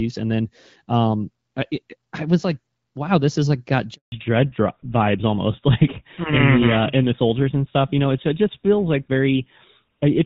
and then um i, it, I was like wow, this is like got Judge Dredd vibes almost, like mm-hmm. in the uh, mm-hmm. in the soldiers and stuff. You know, it just feels like very. Uh, it